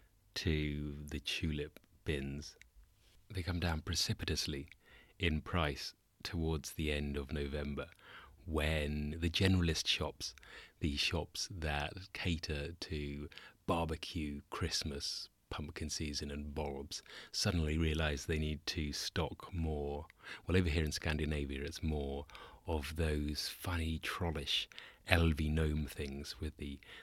to the tulip bins. They come down precipitously in price towards the end of November, when the generalist shops, the shops that cater to barbecue, Christmas, pumpkin season, and bulbs, suddenly realise they need to stock more. Well, over here in Scandinavia, it's more of those funny trollish elvy gnome things with the,